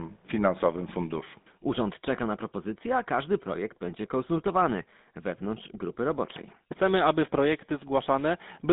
finansowym funduszu. Urząd czeka na propozycje, a każdy projekt będzie konsultowany wewnątrz grupy roboczej. Chcemy, aby projekty zgłaszane